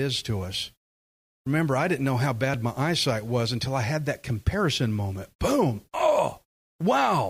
is to us. Remember, I didn't know how bad my eyesight was until I had that comparison moment. Boom! Oh, wow,